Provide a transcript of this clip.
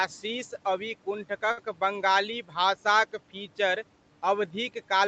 आशीष अविकुण्ठक'क बङ्गाली भाषाक फीचर अवधिक